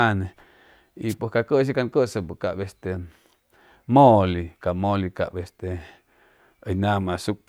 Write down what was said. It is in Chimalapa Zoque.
ong pues can cushi cong coso cab este moli ca